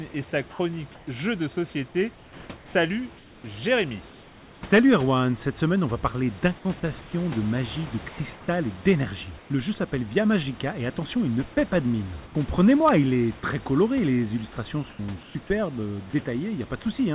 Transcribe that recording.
et sa chronique Jeux de société. Salut Jérémy Salut Erwan, cette semaine on va parler d'incantation, de magie, de cristal et d'énergie. Le jeu s'appelle Via Magica et attention, il ne paie pas de mine. Comprenez-moi, il est très coloré, les illustrations sont superbes, euh, détaillées, il n'y a pas de souci,